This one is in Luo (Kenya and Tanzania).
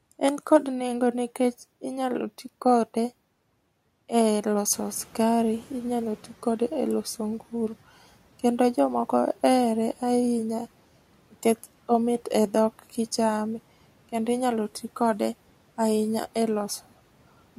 En kod nengo nikech inyalo ti kode eloso sukari. Inyalo ti kode eloso nguru, kendo jomoko ohere ahinya nikech omit edhok kichame. Kendo inyalo ti kode ahinya eloso